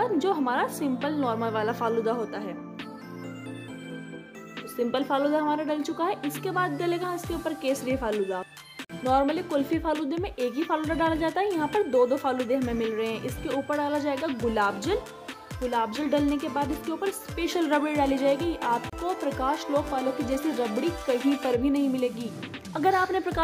जो हमारा simple normal वाला फालूदा होता है सिंपल फालूदा हमारा डल चुका है इसके बाद डलेगा इसके ऊपर केसरी फालूदा नॉर्मली कुल्फी फालूदे में एक ही फालूदा डाला जाता है यहाँ पर दो दो फालूदे हमें मिल रहे हैं इसके ऊपर डाला जाएगा गुलाब जल गुलाब जल डालने के बाद इसके ऊपर स्पेशल रबड़ी डाली जाएगी आपको प्रकाश लोक वालों की जैसी रबड़ी कहीं पर भी नहीं मिलेगी अगर आपने प्रकाश